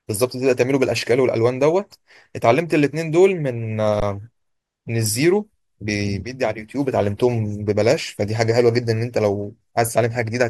بالظبط تبدا تعمله بالاشكال والالوان دوت اتعلمت الاتنين دول من آه، من الزيرو بي- بيدي على اليوتيوب اتعلمتهم ببلاش فدي حاجة حلوة جدا ان انت لو عايز تتعلم حاجة جديدة